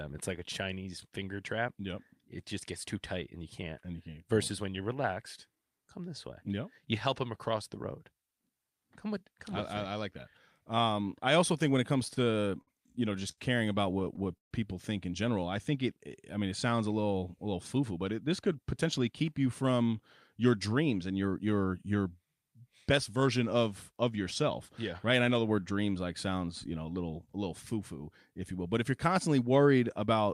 them, it's like a Chinese finger trap. Yep. It just gets too tight and you can't. And you can't. Versus when you're relaxed, come this way. Yep. You help them across the road. Come with come with I, I, I like that. Um, I also think when it comes to you know just caring about what what people think in general i think it i mean it sounds a little a little foo-foo but it, this could potentially keep you from your dreams and your your your best version of of yourself yeah right and i know the word dreams like sounds you know a little a little foo-foo if you will but if you're constantly worried about